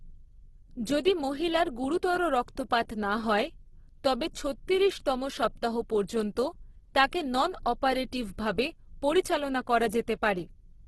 যদি মহিলার গুরুতর রক্তপাত না হয়, তবে ছত্তিরিশতম সপ্তাহ পর্যন্ত তাকে নন অপারেটিভভাবে পরিচালনা করা যেতে পারে।